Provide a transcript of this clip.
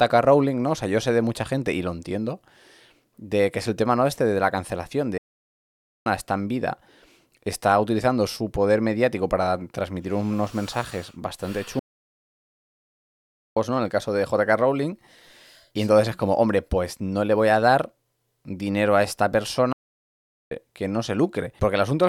Rowling, ¿no? O sea, yo sé de mucha gente y lo entiendo, de que es el tema, ¿no? Este de la cancelación, de persona está en vida está utilizando su poder mediático para transmitir unos mensajes bastante chungos, ¿no? En el caso de JK Rowling. Y entonces es como, hombre, pues no le voy a dar dinero a esta persona se, que no se lucre. Porque el asunto al